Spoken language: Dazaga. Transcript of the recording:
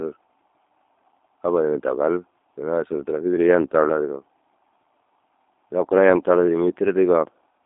abba nuruu i dagan. Yuna asillu teere fî duro yaan taraa duro. Yuna kura yaan taraa duro yimii tirdiga